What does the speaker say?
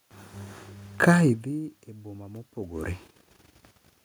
Ka idhi e boma mopogore